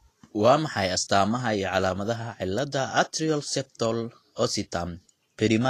Waa maxay astamaha iyo calaamadaha cilladda Atrial septal ostium primum?